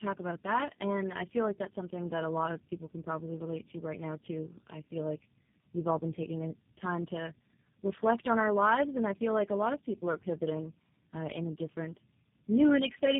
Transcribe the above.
talk about that, and I feel like that's something that a lot of people can probably relate to right now too. I feel like we've all been taking a time to reflect on our lives, and I feel like a lot of people are pivoting uh, in a different, new and exciting